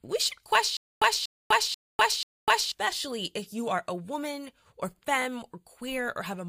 we should question especially if you are a woman or femme or queer or have a